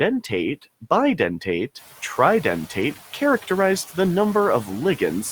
Monodentate, bidentate, tridentate characterized the number of ligands